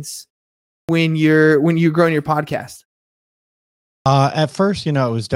when you're when you're growing your podcast? Uh, at first, you know, it was